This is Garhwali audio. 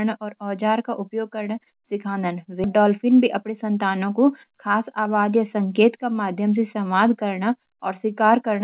करणा और औजार का उपयोग करणा सिखांदन। डॉल्फिन भी अपनी संतानों कू खास आवाज़ या संकेत के माध्यम से संवाद करणा और शिकार करणा